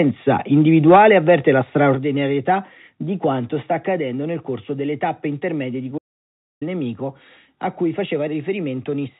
individuale avverte la straordinarietà di quanto sta accadendo nel corso delle tappe intermedie di nemico a cui faceva riferimento